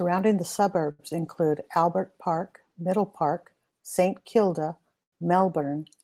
Surrounding suburbs include Albert Park, Middle Park, Saint Kilda, Melbourne